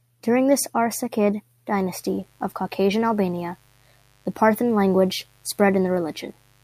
During this Arsacid Dynasty of Caucasian Albania, the Parthian language spread in the region.